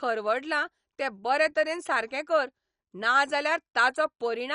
खरवडलां तें बरे तरेन सारके कर नाजाल्यार ताचो परिणाम